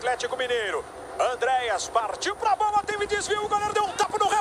Atlético Mineiro. Andréas partiu para a bola, teve desvio, o goleiro deu um tapa.